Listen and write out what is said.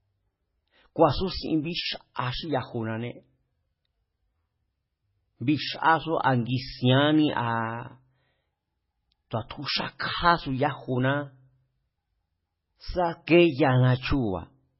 Ku̱a̱súsin bíxa xí yajunané, bxású a ngisiaánní a tu̱a tjuxákjá su yajuná sá keyana chúu̱ba̱,